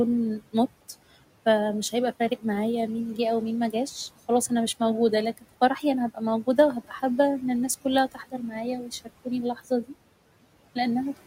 هكون مت ف مش هيبقى فارق معايا مين جه او مين مجاش خلاص أنا مش موجودة لكن في فرحي أنا هبقى موجودة و هبقى حابة ان الناس كلها تحضر معايا و يشاركوني اللحظة دي لأنها هتكون